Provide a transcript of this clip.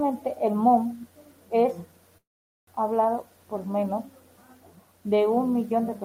el mon es hablado por menos de un millón de